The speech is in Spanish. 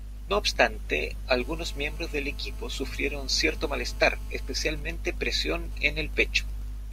No obstante, algunos miembros del equipo sufrieron cierto malestar, especialmente presión en el pecho.